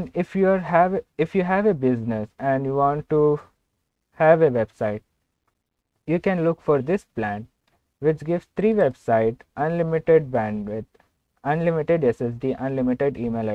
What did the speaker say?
if you have if you have a business and you want to have a website, you can look for this plan which gives three website, unlimited bandwidth, unlimited SSD, unlimited email